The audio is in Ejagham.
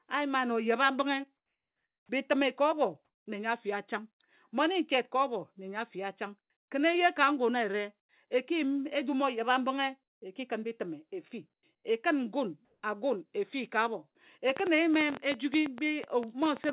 a yima na oyebha mbǝnghe e Bitǝm ka obho nne nyo a fia chang mmoninket ka obho nne a fia chang kǝn eye ka ngun eyere e ki yim ejum oyebha-mbǝnghe e ki kǝ bitǝme e fi e kǝn ngun agun e fi ka abho e kǝn eyim ejughi mmonset ofira